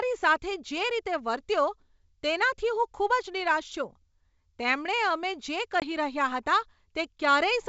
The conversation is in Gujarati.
સાથે જે રીતે વર્ત્યો તેનાથી હું ખૂબ જ નિરાશ છું, તેમણે અમે જે કહી રહ્યા હતા તે ક્યારેય